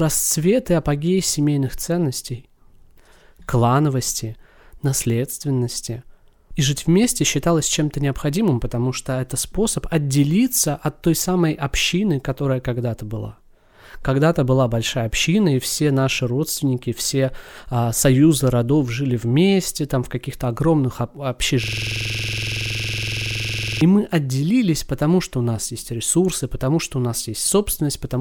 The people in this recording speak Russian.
расцвет и апогей семейных ценностей, клановости, наследственности. И жить вместе считалось чем-то необходимым, потому что это способ отделиться от той самой общины, которая когда-то была. Когда-то была большая община, и все наши родственники, все а, союзы родов жили вместе, там в каких-то огромных общежитиях, и мы отделились, потому что у нас есть ресурсы, потому что у нас есть собственность, потому